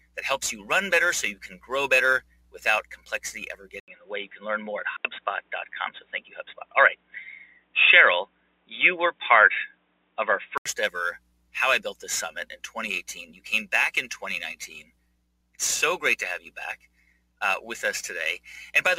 that helps you run better so you can grow better without complexity ever getting in the way. You can learn more at HubSpot.com. So thank you, HubSpot. All right. Cheryl, you were part of our first ever How I Built This Summit in 2018. You came back in 2019. It's so great to have you back uh, with us today. And by the